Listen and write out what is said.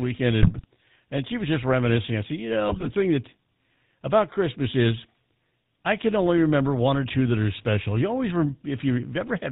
weekend, and, and she was just reminiscing. I said, you know, the thing that about Christmas is, I can only remember one or two that are special. You always, rem- if you've ever had